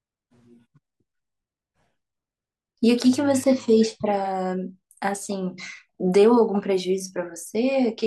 E o que que você fez para, assim, deu algum prejuízo para você? O que